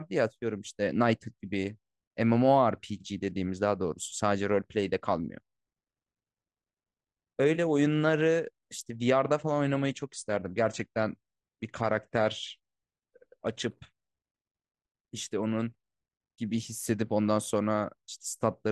ya atıyorum işte Knighted gibi MMORPG dediğimiz daha doğrusu sadece role play de kalmıyor. Öyle oyunları işte VR'da falan oynamayı çok isterdim. Gerçekten bir karakter açıp işte onun gibi hissedip ondan sonra işte statlarımı